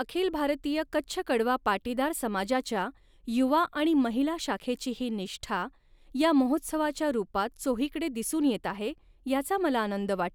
अखिल भारतीय कच्छ कड़वा पाटीदार समाजाच्या युवा आणि महिला शाखेची ही निष्ठा या महोत्सवाच्या रुपात चोहीकडे दिसून येत आहे, याचा मला आनंद